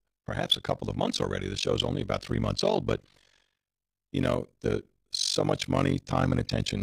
perhaps a couple of months already. The show's only about three months old, but you know, the so much money, time, and attention